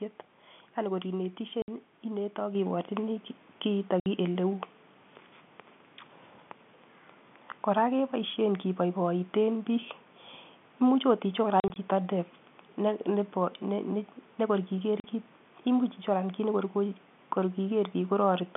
yani kor inetishei inete ak iwochenii kiiton eleu. Koraa keboishen kiboiboiten bik imuch ot ichoran chito ne nebo nekor kiger kit imuch ichoran kit ne kor kiker bik kororotos